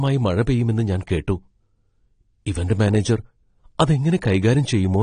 മഴ പെയ്യുമെന്ന് ഞാൻ കേട്ടു , ഇവന്റ് മാനേജർ അത് എങ്ങനെ കൈകാര്യം ചെയ്യുമോ